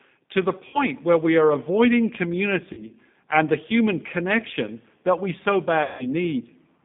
to the point where we are avoiding community and the human connection that we so badly need.